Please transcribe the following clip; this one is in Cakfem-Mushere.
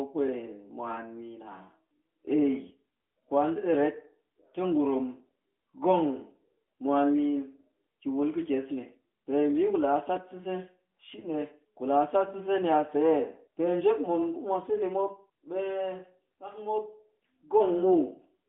kwee mwaan miin aa? Ei, kwaan ate ɗi ret ti ngurum gobg mwaan miin ki wul kɨ kyes ni. Pee mbii ku le a sat sise shine, ku le a sat sise ni a see, pee njep mun ku mwase ni mop, ɓe pak mop gong muw.